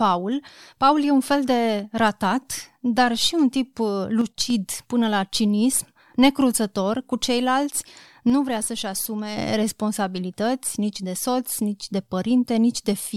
Paul. Paul e un fel de ratat, dar și un tip uh, lucid până la cinism, necruțător cu ceilalți, nu vrea să-și asume responsabilități nici de soț, nici de părinte, nici de fiu,